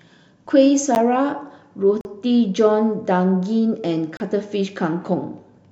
Kueh Syara Roti John Daging and Cuttlefish Kang Kong